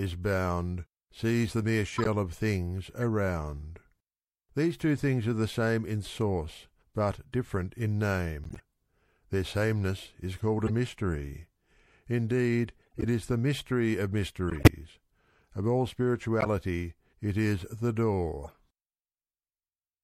is bound Sees the mere shell of things around. These two things are the same in source, but different in name. Their sameness is called a mystery. Indeed, it is the mystery of mysteries. Of all spirituality, it is the door.